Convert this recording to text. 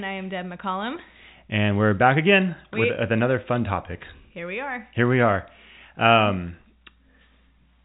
I am Deb McCollum. And we're back again we, with, with, another fun topic. Here we are. Here we are. Um,